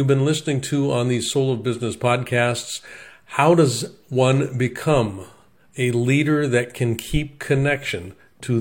been listening to on these Soul of Business podcasts, how does one become a leader that can keep connection to